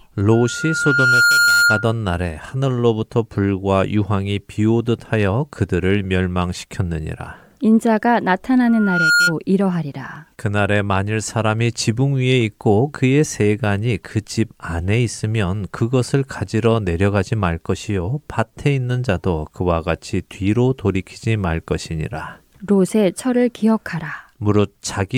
롯이 소돔에서 나가던 날에 하늘로부터 불과 유황이 비오듯 하여 그들을 멸망시켰느니라. 인자가 나타나는 날에도 이러하리라. 그날에 만일 사람이 지붕 위에 있고 그의 세간이 그 집 안에 있으면 그것을 가지러 내려가지 말 것이요 밭에 있는 자도 그와 같이 뒤로 돌이키지 말 것이니라. 롯의 철을 기억하라. 무릇 자기